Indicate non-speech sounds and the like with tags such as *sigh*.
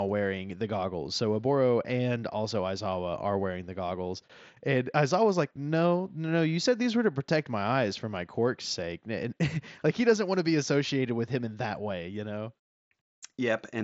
wearing the goggles. So Oboro and also Aizawa are wearing the goggles. And Aizawa's like, no, no, no. You said these were to protect my eyes for my quirk's sake. *laughs* And, like he doesn't want to be associated with him in that way, you know? Yep. And